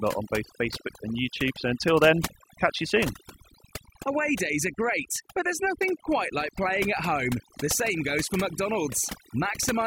on both Facebook and YouTube. So until then, catch you soon. Away days are great, but there's nothing quite like playing at home. The same goes for McDonald's. Maximize